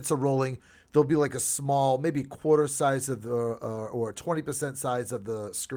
are rolling there'll be like a small maybe quarter size of the uh, or 20% size of the